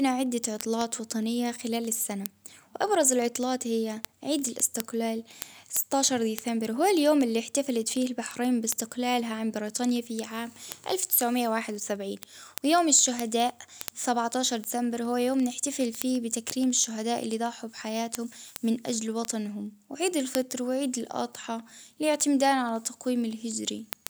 عدة عطلات وطنية خلال السنة، وأبرز العطلات هي عيد الإستقلال في ستة عشر ديسمبر، هو اليوم اللي إحتفلت فيه البحرين بإستقلالها عن بريطانيا في عام ألف تسعائة وواحد وسبعين، ويوم الشهداء سبعة عشر ديسمبر هو يوم اللي نحتفل فيه بتكريم الشهداء اللي ضحوا بحياتهم من أجل وطنهم، وعيد الفطر، وعيد الاضحى، لإعتمدها على التقويم الهجري.